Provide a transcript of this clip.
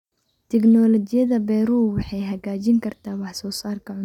Tignoolajiyada beeruhu waxay hagaajin kartaa wax soo saarka